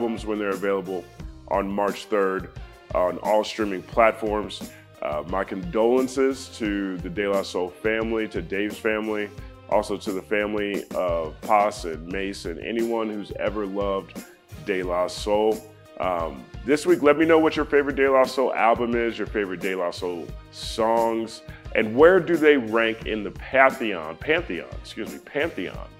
albums when they're available on March 3rd uh, on all streaming platforms. Uh, my condolences to the De La Soul family, to Dave's family, also to the family of Pos and Mace and anyone who's ever loved De La Soul. Um, this week, let me know what your favorite De La Soul album is, your favorite De La Soul songs. And where do they rank in the pantheon, pantheon, excuse me, pantheon